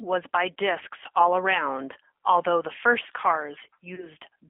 was by discs all around, although the first cars used